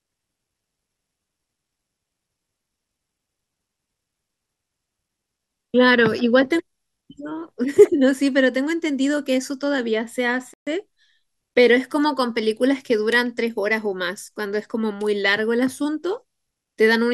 Claro, igual tengo, no, sí, pero tengo entendido que eso todavía se hace Pero es como con películas que duran tres horas o más. Cuando es como muy largo el asunto, te dan un